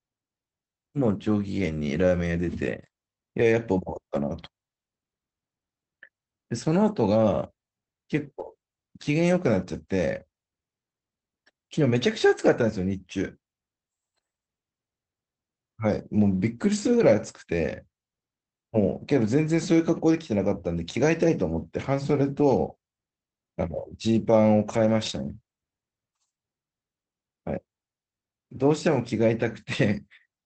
もう上機嫌にラーメン屋出て、いや、やっぱ思ったな。で、その後が、結構、機嫌良くなっちゃって、昨日めちゃくちゃ暑かったんですよ、日中。はい。もうびっくりするぐらい暑くて、もう、けど全然そういう格好できてなかったんで、着替えたいと思って、半袖と、あの、ジーパンを買いましたね。はい。どうしても着替えたくて、